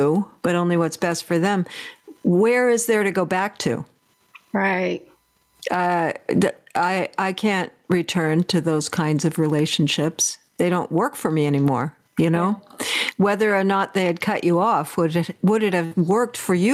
but only what's best for them where is there to go back to right uh, th- i i can't return to those kinds of relationships they don't work for me anymore you know whether or not they had cut you off, would it would it have worked for you